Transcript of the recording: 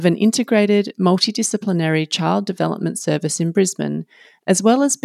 an integrated multidisciplinary child development service in Brisbane, as well as